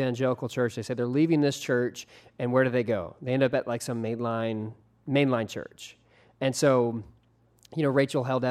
evangelical church. They say they're leaving this church, and where do they go? They end up at like some mainline mainline church, and so you know Rachel Held